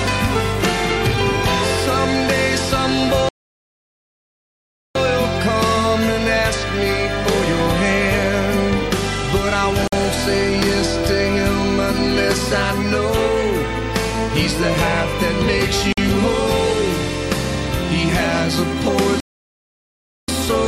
me say yes to him unless I know He's the half that makes you whole He has a poet's